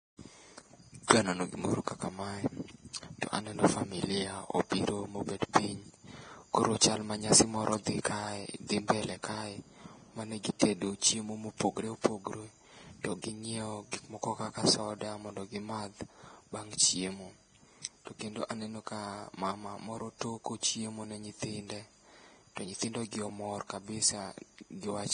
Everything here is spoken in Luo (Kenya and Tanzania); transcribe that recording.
Kaneno gimoro kaka mae, to aneno familia ma obiro mobet piny. Koro chal ma nyasi moro dhi kae dhi mbele kae, mane gitedo chiemo mopogore opogore to ginyieo gik moko kaka soda mondo gimadh bang' chiemo. To kendo aneno ka mama moro toko chiemo ne nyithinde to nyithindo gi mor kabisa gi wachni.